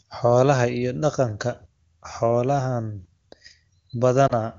Xoolaha iyo Dhaqanka Xoolahan badanaa.